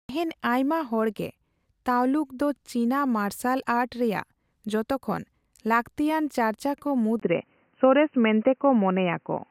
ᱛᱮᱹᱦᱮᱹᱧ ᱟᱭᱢᱟ ᱦᱚᱲᱜᱮ ᱛᱟᱣᱞᱩᱠ ᱫᱚ ᱪᱤᱱᱟ ᱢᱟᱨᱥᱟᱞ ᱟᱨᱴ ᱨᱮᱭᱟᱜ ᱡᱚᱛᱚᱠᱷᱚᱱ ᱞᱟᱹᱠᱛᱤᱭᱟᱱ ᱪᱟᱨᱪᱟᱠᱚ ᱢᱩᱫᱨᱮ ᱥᱚᱨᱮᱥ ᱢᱮᱱᱛᱮ ᱠᱚ ᱢᱚᱱᱮᱭᱟᱠᱚ ᱾